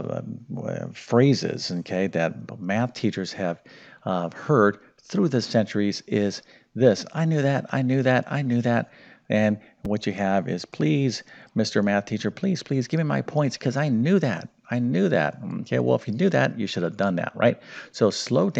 phrases, okay, that math teachers have uh, heard through the centuries is this. I knew that. I knew that. I knew that. And what you have is, please, Mr. Math Teacher, please, please give me my points because I knew that. I knew that. Okay, well, if you knew that, you should have done that, right? So slow